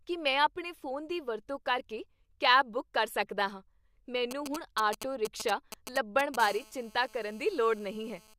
ਕੀ ਮੈਂ ਆਪਣੇ ਫ਼ੋਨ ਦੀ ਵਰਤੋਂ ਕਰਕੇ ਕੈਬ ਬੁੱਕ ਕਰ ਸਕਦਾ ਹਾਂ ਮੈਨੂੰ ਹੁਣ ਆਟੋ ਰਿਕਸ਼ਾ ਲੱਭਣ ਬਾਰੇ ਚਿੰਤਾ ਕਰਨ ਦੀ ਲੋੜ ਨਹੀਂ ਹੈ